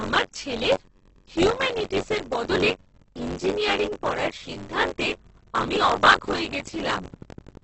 আমার ছেলের হিউম্যানিটিসের বদলে ইঞ্জিনিয়ারিং পড়ার সিদ্ধান্তে আমি অবাক হয়ে গেছিলাম।